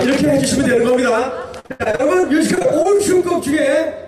이렇게 해주시면 되는 겁니다. 자, 여러분, 뮤지컬 올슈컵 중에